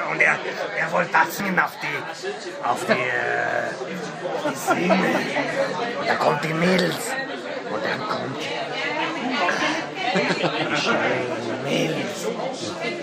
Und er, er wollte da singen auf die, auf die, auf äh, die Szene. Und da kommt die Mädels. Und dann kommt äh, die Mädels.